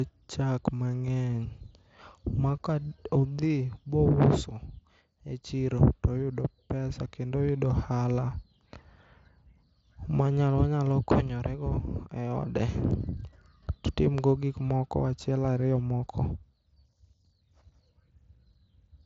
chak mang'eny makaodhi maouso e chiro toyudo pesa kendo oyudo ohala monyalo konyorego eode totimgo gikmoko achiel ariyo moko